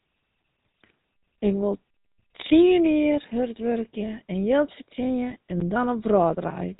Ik wol tsien jier hurd wurkje en jild fertsjinje en dan op wrâldreis